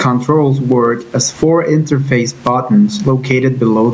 Controls work as four interface buttons located below the